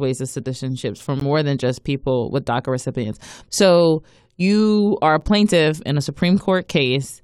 to citizenships for more than just people with DACA recipients. So you are a plaintiff in a Supreme Court case.